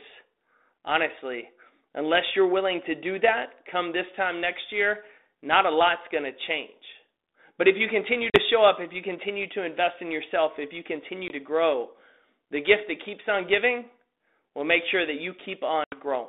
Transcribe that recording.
honestly, unless you're willing to do that come this time next year, not a lot's going to change. But if you continue show up, if you continue to invest in yourself, if you continue to grow, the gift that keeps on giving will make sure that you keep on growing.